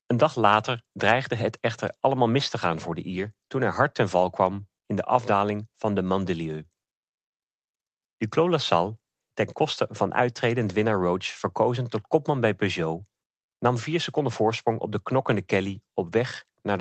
Een dag later dreigde het echter allemaal mis te gaan voor de Ier toen er hard ten val kwam in de afdaling van de Mandelieu. Duclos Lassalle, ten koste van uittredend winnaar Roach verkozen tot kopman bij Peugeot, nam vier seconden voorsprong op de knokkende Kelly op weg naar